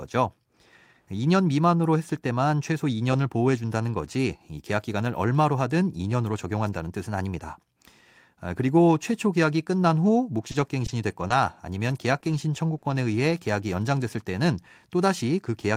거죠. 2년 미만으로 했을 때만 최소 2년을 보호해준다는 거지 계약 기간을 얼마로 하든 2년으로 적용한다는 뜻은 아닙니다. 아, 그리고 최초 계약이 끝난 후 묵시적 갱신이 됐거나 아니면 계약갱신 청구권에 의해 계약이 연장됐을 때는 또다시 그 계약